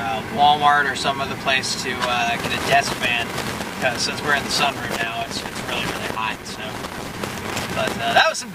uh, Walmart or some other place to uh, get a desk fan because since we're in the sunroom now, it's, it's really, really hot. So, But uh, that was some